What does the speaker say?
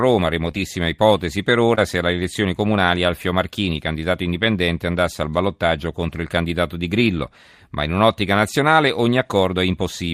Roma, remotissima ipotesi per ora, se alle elezioni comunali Alfio Marchini, candidato indipendente, andasse al ballottaggio contro il candidato di Grillo. Ma in un'ottica nazionale ogni accordo è impossibile.